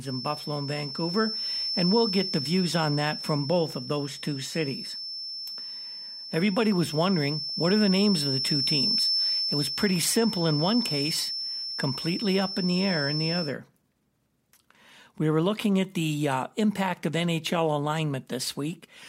in Buffalo and Vancouver, and we'll get the views on that from both of those two cities. Everybody was wondering what are the names of the two teams? It was pretty simple in one case, completely up in the air in the other. We were looking at the uh, impact of NHL alignment this week